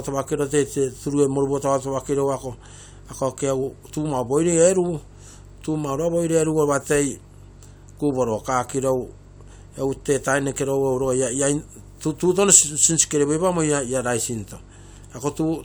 ako tuu egu boil erugu iko rice egu toi inakei, ia tuu tono sinsikeiipamoi.